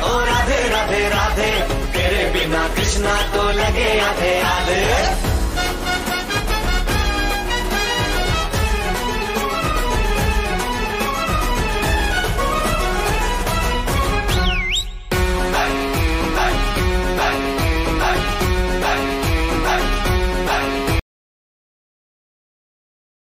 ओ राधे राधे राधे तेरे बिना कृष्णा तो लगे आधे आधे